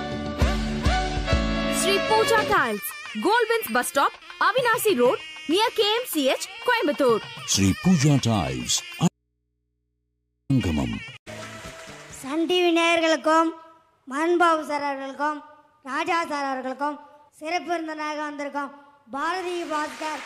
Sri Pooja tiles கோல்பென்ஸ் bus stop Avinashi road near KMCH Coimbatore Sri Pooja tiles சங்கமம் Sun TV நேயர்களுக்கும் மன்பாபு சார் அவர்களுக்கும் ராஜா சார் அவர்களுக்கும் சிறப்பு இருந்தனாக வந்திருக்கோம் பாரதி பாஸ்கர்